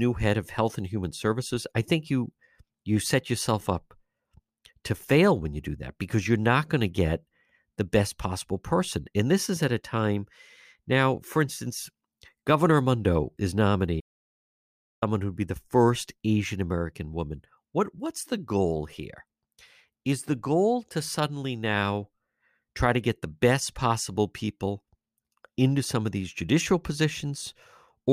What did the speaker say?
new head of Health and Human Services. I think you you set yourself up to fail when you do that because you're not going to get the best possible person. And this is at a time now, for instance, Governor Raimondo is nominating someone who'd be the first Asian American woman. What what's the goal here? Is the goal to suddenly now try to get the best possible people into some of these judicial positions